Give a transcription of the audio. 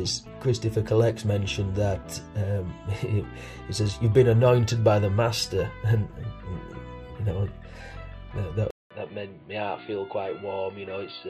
his, Christopher Collects mentioned that um, he, he, says, "You've been anointed by the Master," and, you know that, that, that, made my heart feel quite warm. You know, it's